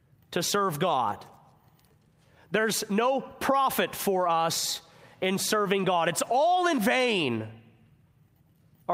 to serve God. There's no profit for us in serving God. It's all in vain,